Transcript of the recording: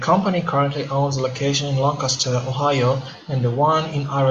company currently owns the location in Lancaster, Ohio and the one in